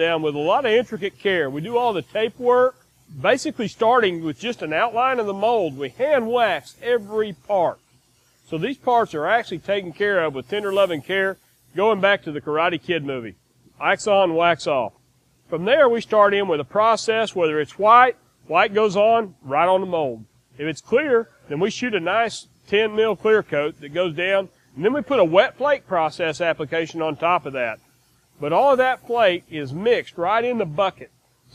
down with a lot of intricate care. We do all the tape work, basically starting with just an outline of the mold. We hand wax every part. So these parts are actually taken care of with tender loving care, going back to the Karate Kid movie. Wax on, wax off. From there, we start in with a process, whether it's white, white goes on, right on the mold. If it's clear, then we shoot a nice 10 mil clear coat that goes down, and then we put a wet flake process application on top of that. But all of that flake is mixed right in the bucket.